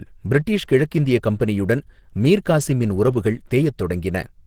British கிழக்கிந்திய கம்பெனியுடன் மீர் காசிமின் உறவுகள் தேயத் தொடங்கின.